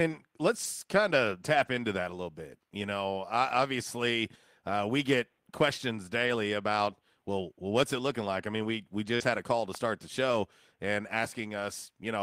and let's kind of tap into that a little bit. You know, obviously, uh, we get questions daily about well, well, what's it looking like? I mean, we we just had a call to start the show and asking us, you